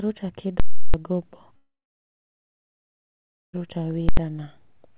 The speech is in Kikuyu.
kĩndũ ngombo kĩraruta wĩra na